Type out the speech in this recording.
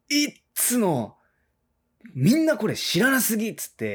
いっつも、みんなこれ知らなすぎっつって